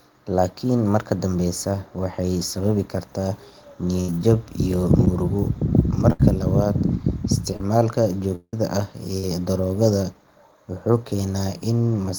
laakiin markaa dambeysa waxay sababi kartaa niyad jab iyo murugo marka labaad isticmaalka joogtada ah ee daroogada wuxuu keenaa in